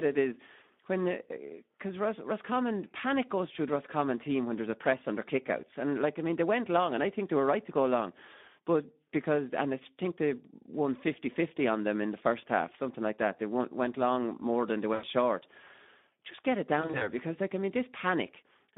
it is when because uh, Ros- Roscommon panic goes through the Roscommon team when there's a press under kickouts, and like I mean they went long, and I think they were right to go long, but because and I think they won 50-50 on them in the first half, something like that. They went long more than they went short. Just get it down there because like I mean this panic